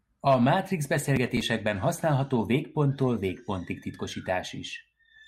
A Matrix beszélgetésekben használható végponttól-végpontig titkosítás is.